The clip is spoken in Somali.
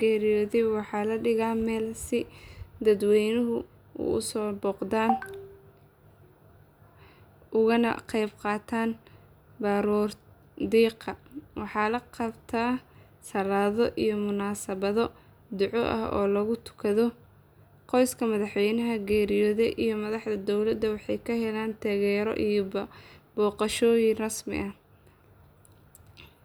geeriyooday waxaa la dhigaa meel si dadweynuhu u soo booqdaan ugana qeyb qaataan baroordiiqda. Waxaa la qabtaa salaado iyo munaasabado duco ah oo lagu tukado. Qoyska madaxweynaha geeriyooday iyo madaxda dowladda waxay ka helaan taageero iyo booqashooyin rasmi ah.